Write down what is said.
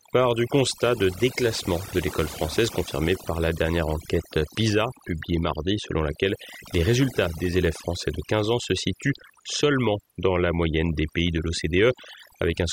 part du constat de déclassement de l'école française confirmé par la dernière enquête PISA publiée mardi selon laquelle les résultats des élèves français de 15 ans se situent seulement dans la moyenne des pays de l'OCDE avec un